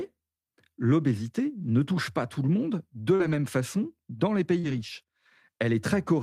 l'obésité ne touche pas tout le monde de la même façon dans les pays riches. Elle est très